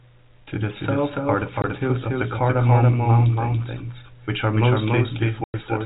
To the south are the foothills of the Cardamom Mountains, which are mostly deforested.